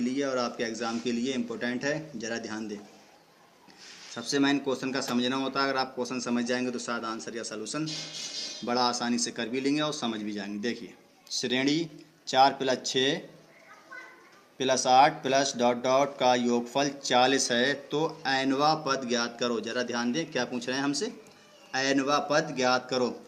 लिए और आपके एग्ज़ाम के लिए इम्पोर्टेंट है ज़रा ध्यान दें सबसे मेन क्वेश्चन का समझना होता है अगर आप क्वेश्चन समझ जाएंगे तो शायद आंसर या सोलूसन बड़ा आसानी से कर भी लेंगे और समझ भी जाएंगे देखिए श्रेणी चार प्लस छः प्लस आठ प्लस डॉट डॉट का योगफल चालीस है तो एनवा पद ज्ञात करो ज़रा ध्यान दें क्या पूछ रहे हैं हमसे एनवा पद ज्ञात करो